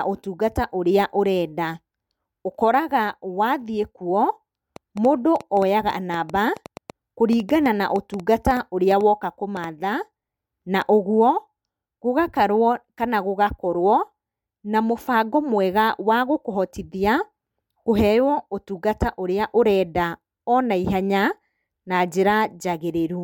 ũtungata ũrĩa ũrenda. Ũkoraga wathiĩkuo, mũndũ oyaga namba kũringana na ũtungata ũrĩa woka kũmatha, na ũguo gũgakarwo kana gũgakorwo na mũbango mwega wagũkũhotithia kũheyo ũtungata ũrĩa ũrenda ona ihenya na njĩra njagĩrĩru.